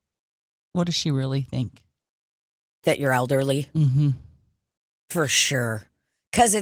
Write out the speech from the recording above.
what does she really think? That you're elderly. Mm-hmm. For sure. Cause